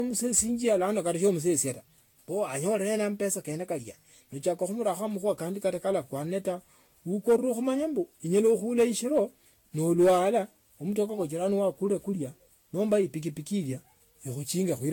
nomusesianga kata somuseria ta kho anyorere ena amapesa kalya nochaka khumuwa amakhuwa khandi kata kalafwane taa ukone khumanya mbu unyala khulila eshiro nolwalwa umutokaa kwa jirani wakulele kulia nomba epikipiki ilya ikuchinge ikhuile